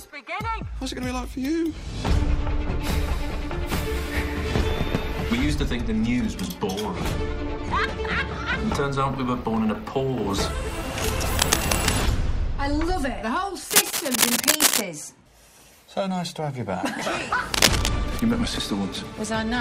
beginning. What's it going to be like for you? We used to think the news was boring. it turns out we were born in a pause. I love it. The whole system's in pieces. So nice to have you back. you met my sister once. Was I